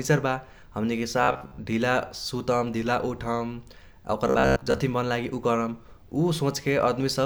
सनीचर बा हमनीके साफ ढीला सुतम ढीला उठम। आ ओकर बाद जथी मन लागि उ करम । उ सोचके अदमी सब